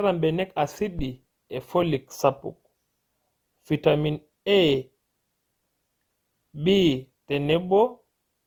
mbenek asidi e folic sapuk, fitamen A,B tenebo